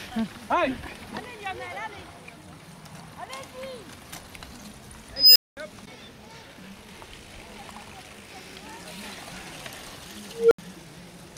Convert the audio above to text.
Allez Allez Lionel, allez Allez-y